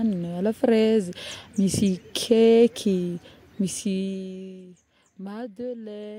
à la fraise, misy keky.yy, misy madeleine.yy,